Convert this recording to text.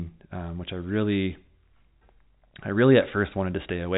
um, which I really I really at first wanted to stay away